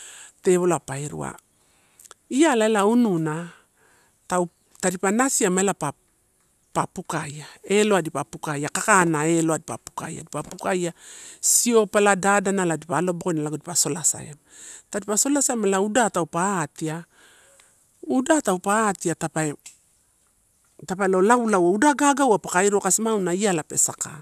tewoloai pe inia. Iala ela ununa tau, tadipa nasiama pa, pa pukaia eloai dipa pukaia, kakanai eloai dipa pukaia dipa pukaia sopala, da danala dipa pa alobokoina lago dipa sola saiama, tadipa pa solasaiama ela uda taupa atia, uda taupa atia tape lo lau lauou, uda gogauai paka irua kaisia auna iala pe saka.